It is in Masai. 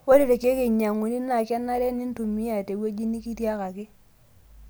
ore irkeek oinyanguni naa kenare nintumiya tewueji nikitiakaki